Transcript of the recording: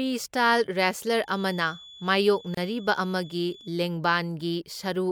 freestyle wrestler ꯑꯃꯅ ꯃꯥꯢꯌꯣꯛꯅꯔꯤꯕ ꯑꯃꯒꯤ ꯂꯦꯡꯕꯥꯟꯒꯤ ꯁꯔꯨ